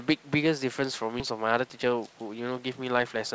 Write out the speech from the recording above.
big biggest difference for me most of my other teacher will you know give me life lessons